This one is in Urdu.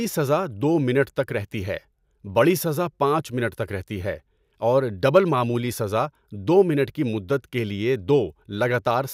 سزا دو منٹ تک رہتی ہے، بڑی سزا پانچ منٹ تک رہتی ہے، اور ڈبل معمولی سزا دو منٹ کی مدت کے لئے دو لگاتار